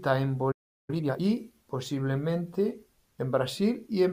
en Bolivia y, posiblemente, en Brasil y en